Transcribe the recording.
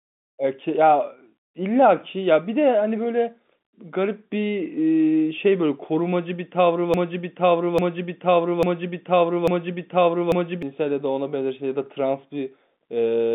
Ya ke- ya illa ki ya bir de hani böyle garip bir e, şey böyle korumacı bir tavrı var eşcinsel ya da ona benzer şey ya da trans bir e,